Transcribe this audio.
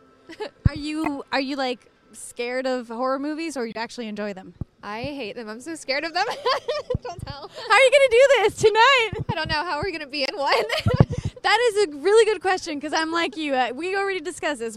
are you are you like scared of horror movies or you actually enjoy them? I hate them. I'm so scared of them. Don't tell going to do this tonight? I don't know. How are we going to be in one? that is a really good question because I'm like you. Uh, we already discussed this.